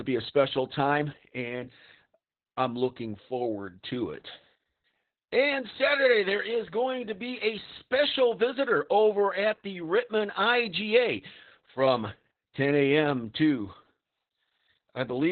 to be a special time, and I'm looking forward to it. And Saturday, there is going to be a special visitor over at the Rittman IGA from 10 a.m. to, I believe